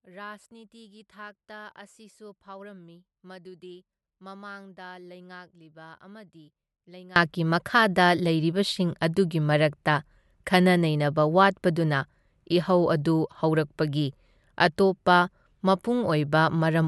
ꯔꯥꯖꯅꯤꯇꯤꯒꯤ ꯊꯥꯛꯇ ꯑꯁꯤꯁꯨ ꯐꯥꯎꯔꯝꯃꯤ, ꯃꯗꯨꯗꯤ ꯃꯃꯥꯡꯗ ꯂꯩꯉꯥꯛꯂꯤꯕ ꯑꯃꯗꯤ ꯂꯩꯉꯥꯛꯀꯤ ꯃꯈꯥꯗ ꯂꯩꯔꯤꯕꯁꯤꯡ ꯑꯗꯨꯒꯤ ꯃꯔꯛꯇ ꯈꯟꯅ ꯅꯩꯅꯕ ꯋꯥꯠꯄꯗꯨꯅ ꯏꯍꯧ ꯑꯗꯨ ꯍꯧꯔꯛꯄꯒꯤ ꯑꯇꯣꯞꯄ ꯃꯄꯨꯡ ꯑꯣꯏꯕ ꯃꯔꯝ